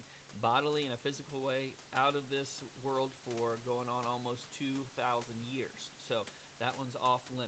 bodily in a physical way out of this world for going on almost 2,000 years. So, that one's off